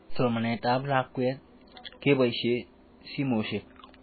Somanet ab lakwet kepoishe simoshek